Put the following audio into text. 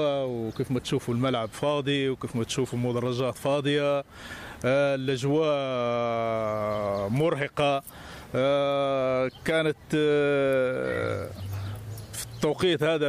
وكيف ما تشوفوا الملعب فاضي وكيف ما تشوفوا المدرجات فاضيه آه، الاجواء مرهقه آه، كانت آه، في التوقيت هذا